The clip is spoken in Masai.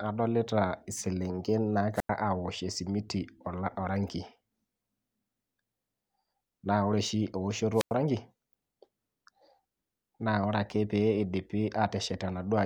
adolita iselenken nakira awosh esimiti ola orangi naa ore oshi ewoshoto orangi naa ore ake pee eidipi ateshet enaduo